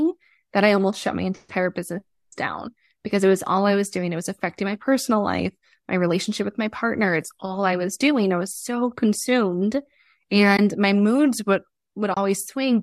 that I almost shut my entire business down because it was all I was doing. It was affecting my personal life my relationship with my partner. It's all I was doing. I was so consumed and my moods would, would always swing